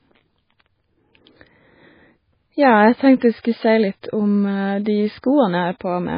Ja, jeg tenkte jeg skulle si litt om de skoene jeg har på meg.